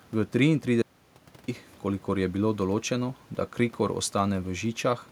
V triintridesetih letih, kolikor je bilo določeno, da Krikor ostane v Žičah,